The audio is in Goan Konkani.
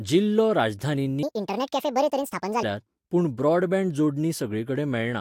जिल्लो राजधानींनी इंटरनॅट कॅफे बरेतरेन स्थापन जाल्यात, पूण ब्रॉडबँड जोडणी सगळेकडेन मेळना.